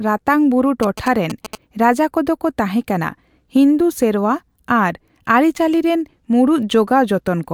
ᱨᱟᱛᱟᱝ ᱵᱩᱨᱩ ᱴᱚᱴᱷᱟ ᱨᱮᱱ ᱨᱟᱡᱟ ᱠᱚᱫᱚ ᱠᱚ ᱛᱟᱦᱮᱸᱠᱟᱱᱟ ᱦᱤᱱᱫᱩ ᱥᱮᱨᱣᱟ ᱟᱨ ᱟᱹᱨᱤᱼᱪᱟᱹᱞᱤ ᱨᱮᱱ ᱢᱩᱬᱩᱛ ᱡᱚᱜᱟᱣ ᱡᱚᱛᱚᱱ